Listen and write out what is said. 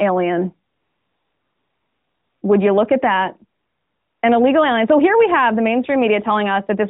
alien. Would you look at that? An illegal alien. So here we have the mainstream media telling us that this